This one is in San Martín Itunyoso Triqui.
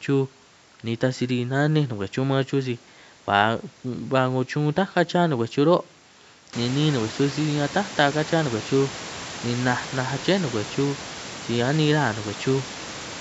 chuj, ni taj si ri nanej ngwej chuj maam chuj si ba ba 'ngo chun ta kán chiá nungwej chuj, ro' ni ni'in nungwej chuj si ñan ta ta kan chiá nungwej chuj ni naj naj aché nungwej si anin ra nungwej chuj.